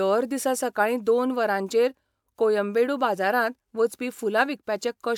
दर दिसा सकाळीं दोन वरांचेर कोयम्बेडू बाजारांत वचपी फुलां विकप्यांचे कश्ट